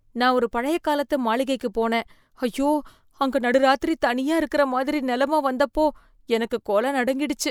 நான் ஒரு பழைய காலத்து மாளிகைக்குப் போனேன், ஐயோ, அங்க நடுராத்திரி தனியா இருக்கிற மாதிரி நிலமை வந்தப்போ எனக்கு குலை நடுங்கிடுச்சு.